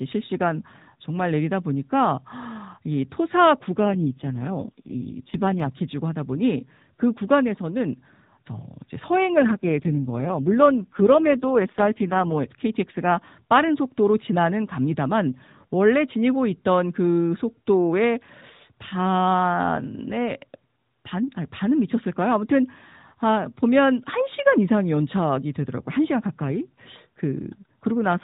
실시간 정말 내리다 보니까 이 토사 구간이 있잖아요. 이 집안이 약해지고 하다 보니 그 구간에서는 어, 이제 서행을 하게 되는 거예요. 물론 그럼에도 SRT나 뭐 KTX가 빠른 속도로 지나는 갑니다만 원래 지니고 있던 그 속도의 반에 반 아니 반은 미쳤을까요? 아무튼 아 보면 1시간 이상이 연착이 되더라고요. 1시간 가까이. 그 그러고 나서